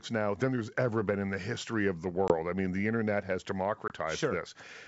now than there's ever been in the history of the world. I mean, the internet has democratized sure. this.